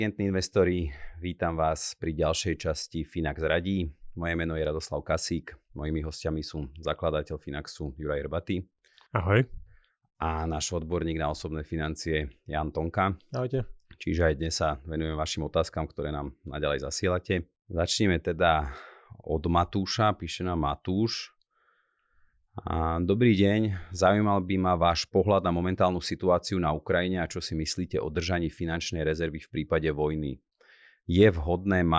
inteligentní investori. Vítam vás pri ďalšej časti Finax radí. Moje meno je Radoslav Kasík. Mojimi hostiami sú zakladateľ Finaxu Juraj Erbaty. Ahoj. A náš odborník na osobné financie Jan Tonka. Ahojte. Čiže aj dnes sa venujem vašim otázkam, ktoré nám naďalej zasielate. Začneme teda od Matúša, píše nám Matúš. A dobrý deň, zaujímal by ma váš pohľad na momentálnu situáciu na Ukrajine a čo si myslíte o držaní finančnej rezervy v prípade vojny. Je vhodné